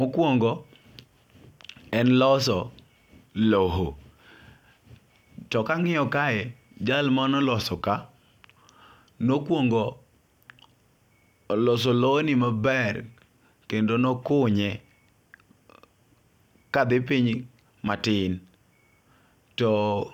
mokuongo' en loso loho to kangi'yo kae jal mane oloso ka nokuongo' oloso loni maber kendo nokunye kathi piny matin, to